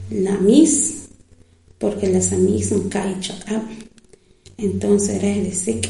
la miis porke la sa miis nka'aya chaq'ab' entoces reh nrisik